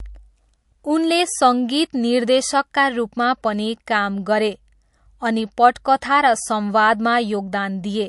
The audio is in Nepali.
उनले सङ्गीत निर्देशकका रूपमा पनि काम गरे अनि पटकथा र संवादमा योगदान दिए।